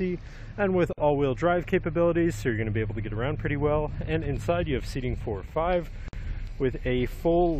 and with all-wheel drive capabilities so you're going to be able to get around pretty well and inside you have seating for 5 with a full